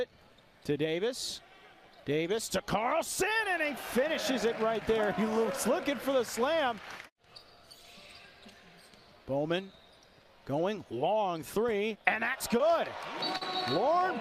it to Davis. Davis to Carlson, and he finishes it right there. He looks looking for the slam. Bowman going long three, and that's good. Lorne